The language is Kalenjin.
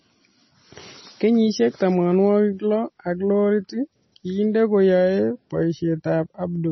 Kenyisiek tamanwogik lo ak lorit kindet koyoe boisietab Abdul